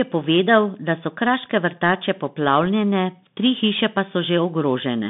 je povedal, da so kraške vrtače poplavljene, tri hiše pa so že ogrožene.